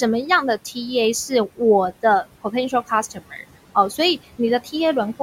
么样的 TA 是我的 potential customer 哦。所以你的 TA 轮廓